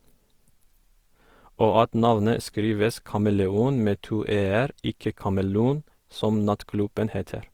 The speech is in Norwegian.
Og at navnet skrives kameleon - med to e-er - ikke "Kamelon", som nattklubben heter.